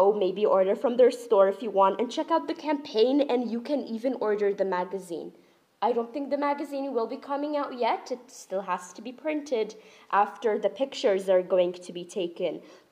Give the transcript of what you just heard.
maybe order from their store if you want and check out the campaign and you can even order the magazine i don't think the magazine will be coming out yet it still has to be printed after the pictures are going to be taken